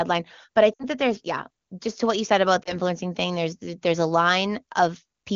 deadline. But I think that there's, yeah, just to what you said about the influencing thing, there's there's a line of